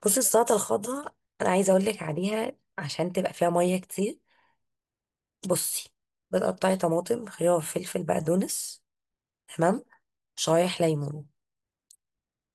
بصي السلطة الخضراء أنا عايزة أقولك عليها عشان تبقى فيها مية كتير بصي بتقطعي طماطم خيار فلفل بقدونس تمام شرايح ليمون